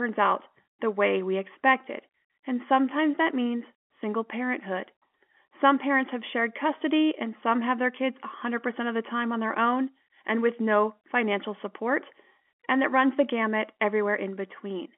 turns out the way we expected, and sometimes that means single parenthood. Some parents have shared custody, and some have their kids 100% of the time on their own and with no financial support, and that runs the gamut everywhere in between.